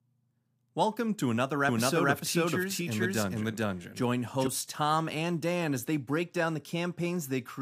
Welcome to another episode of Teachers in the Dungeon. Join hosts Tom and Dan as they break down the campaigns they